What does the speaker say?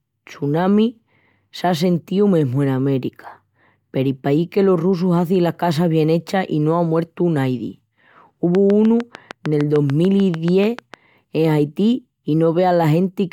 tsulami s'á sentíu mesmu en América. Peri pahi que los russus hazin las casas bien hechas i no á muertu naidi. Uvu unu nel dos mil i dies en Haití, i no veas la genti